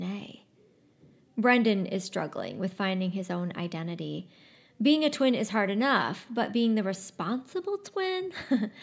DNA? Brendan is struggling with finding his own identity being a twin is hard enough, but being the responsible twin,